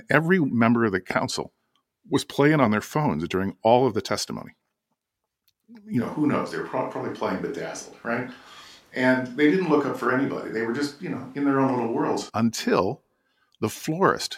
every member of the council was playing on their phones during all of the testimony you know who knows they were pro- probably playing bedazzled right and they didn't look up for anybody they were just you know in their own little worlds until the florist